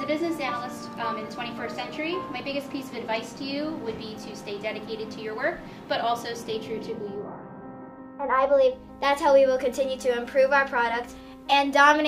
a business analyst um, in the 21st century, my biggest piece of advice to you would be to stay dedicated to your work, but also stay true to who you are. And I believe that's how we will continue to improve our product and dominate